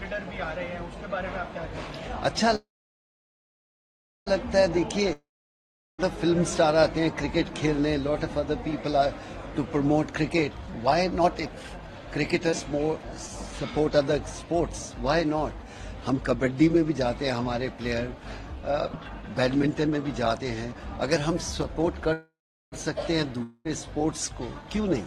cricketer भी आ रहे हैं उसके बारे में आप क्या कहते हैं अच्छा लगता है देखिए ऑफ फिल्म स्टार आते हैं क्रिकेट खेलने lot of other people are to promote cricket why not if cricketer support other sports why not हम कबड्डी में भी जाते हैं हमारे प्लेयर बैडमिंटन में भी जाते हैं अगर हम सपोर्ट कर सकते हैं दूसरे स्पोर्ट्स को क्यों